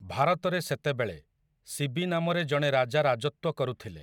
ଭାରତରେ ସେତେବେଳେ, ଶିବି ନାମରେ ଜଣେ ରାଜା ରାଜତ୍ୱ କରୁଥିଲେ ।